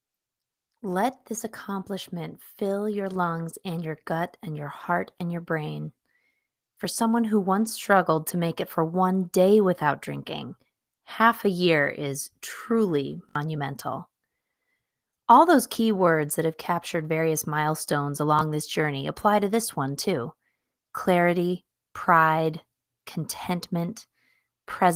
Let this accomplishment fill your lungs and your gut and your heart and your brain. For someone who once struggled to make it for one day without drinking, half a year is truly monumental. All those key words that have captured various milestones along this journey apply to this one too clarity, pride, contentment,